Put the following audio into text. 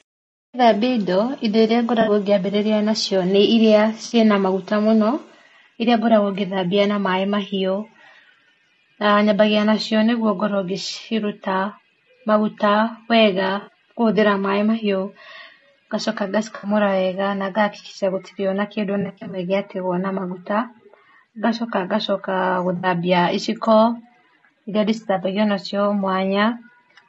Ngĩthambia indo, indo iria ngoragwo ngĩambĩrĩria nacio nĩ iria ciĩna maguta mũno iria ngoragwo ngĩthambia na maĩ mahiũ. Nyambagia nacio nĩguo ngorwo ngĩciruta maguta wega kũhũthĩra maĩ mahiũ ngacoka ngacikamũra wega na nga hakikisha gũtirĩ ona kĩndũ ona kĩmwe gĩatigwo na maguta ngacoka ngacoka gũthambia iciko iria ndĩcithambagia nacio mwanya,